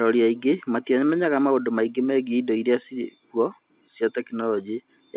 arori aingĩ matiamenyaga maũndũ maingĩ megiĩ indo iria irĩ kuo cia Tekinoronjĩ